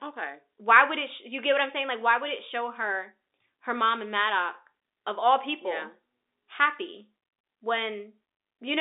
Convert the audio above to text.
Okay. Why would it sh- you get what I'm saying? Like why would it show her her mom and Maddox of all people yeah. happy when you know